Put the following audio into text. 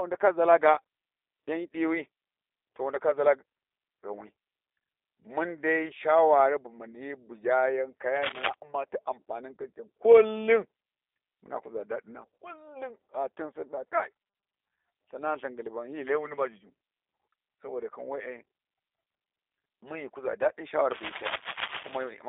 wu ndaka zala ghanwi, mun dai shawari bu ni bujayan kayani muna u'ma ti ampanin khin can kullum, muna kuza daɗina kullum a tun sai mun ɗa kai lthin ghulhuban hyi layuni juju, saboda khin we'e mun ghi kuza dadi shawari bu hyi cayan, kuma ghi u'ma